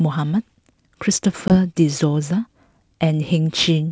Mohamed Christopher De Souza and Heng Cheng